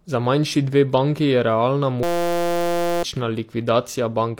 Za manjši dve banki je realna klasična likvidacija banke.